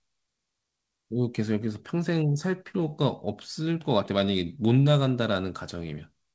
이거 계속 여기서 평생 살 필요가 없을 것 같아. 만약에 못 나간다라는 가정이면.